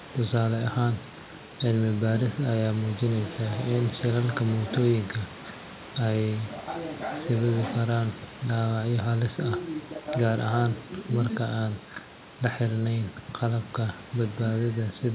Tusaale ahaan, cilmi baarisyo ayaa muujinaya in shilalka mootooyinka ay sababi karaan dhaawacyo halis ah, gaar ahaan marka aan la xirnayn qalabka badbaadada sida